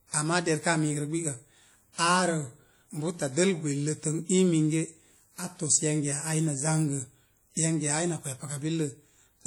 amma derkaa miik rə gbi'kak, aarə buta dəl gwelləttə n ii minge a tos yangiya aai ina zangə, yangiya aai ina kwee paka billək.